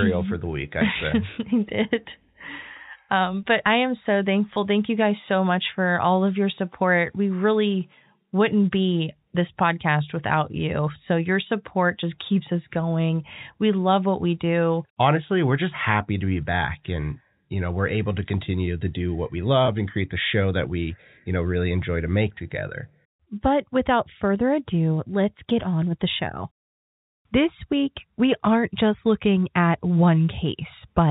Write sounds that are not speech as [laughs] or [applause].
[laughs] for the week. I said. [laughs] he did. Um, but I am so thankful. Thank you guys so much for all of your support. We really wouldn't be this podcast without you. So your support just keeps us going. We love what we do. Honestly, we're just happy to be back and you know, we're able to continue to do what we love and create the show that we, you know, really enjoy to make together. But without further ado, let's get on with the show. This week, we aren't just looking at one case,